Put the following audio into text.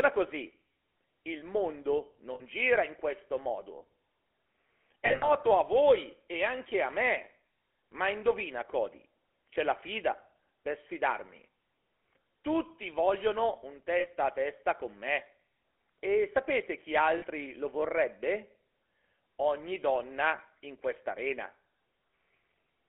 così. Il mondo non gira in questo modo. È noto a voi e anche a me, ma indovina, Cody, c'è la fida per sfidarmi. Tutti vogliono un testa a testa con me. E sapete chi altri lo vorrebbe? Ogni donna in questa arena.